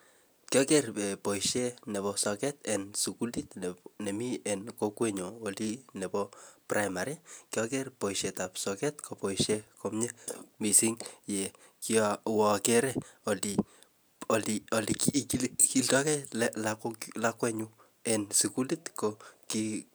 kiager boisiet nepo sokat eng' sugulit nemii kokwenyo olin nepo primary kiager boisiet ab sokat kopaishe komnyee mising' ole kiawe agere oleikildoe gei lakwenyun en sugulit ko